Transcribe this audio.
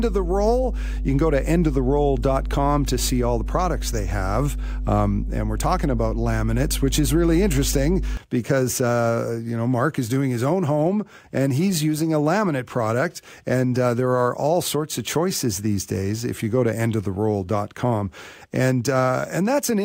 of the Roll. You can go to endoftheroll.com to see all the products they have. Um, and we're talking about laminates, which is really interesting because, uh, you know, Mark is doing his own home and he's using a laminate product. And uh, there are all sorts of choices these days if you go to endoftheroll.com. And, uh, and that's an